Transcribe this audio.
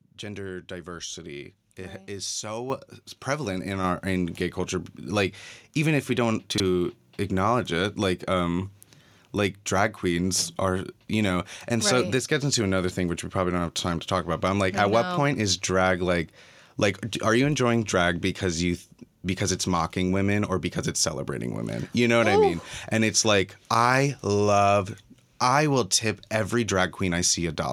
gender diversity right. is so prevalent in our in gay culture. Like even if we don't to acknowledge it, like um, like drag queens are you know, and right. so this gets into another thing which we probably don't have time to talk about. But I'm like, I at know. what point is drag like? Like, are you enjoying drag because you th- because it's mocking women or because it's celebrating women. You know what Ooh. I oh. mean? And it's like I love I will tip every drag queen I see a dollar.